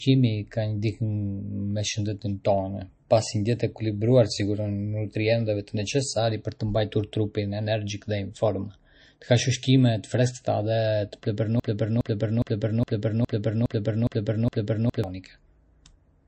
Ushqimi ka një ndikim me në shëndetin tonë, pasi një dietë e ekuilibruar siguron nutriendavet necessari për të mbajtur trupin energjik dhe në formë. Të hash ushqime të freskëta dhe të papërpunuara kronike.